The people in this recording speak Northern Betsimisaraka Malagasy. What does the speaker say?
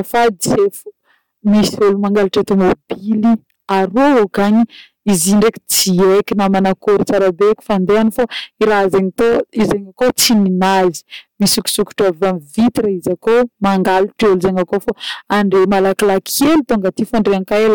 azafady sefo, misy ôlo mangalatra tomobile arô akagny. Izy io ndreky tsy eky na manakôry tsara be eky fandehany fô iraha zegny tô, zegny akô tsy ninazy. Misikosikotra avy amin'ny vitre izy akô e, mangalatra ôlo zagny akô, fô andreo malakilaky hely tônga aty fô andreo koa